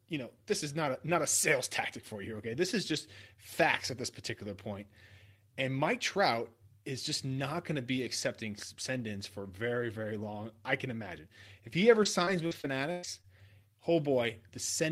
you know, this is not a, not a sales tactic for you. Okay, this is just facts at this particular point. And Mike Trout is just not going to be accepting send-ins for very, very long. I can imagine if he ever signs with Fanatics, oh boy, the send-ins